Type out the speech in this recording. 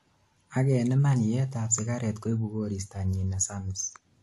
ak eniman yeet ab sigaret koibu koristanyin nesamis